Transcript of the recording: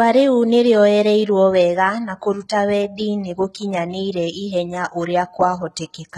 riu nirioyereirwo wega na kũruta wendi niigũkinyaniri ihenya ũria kwa hotekeka.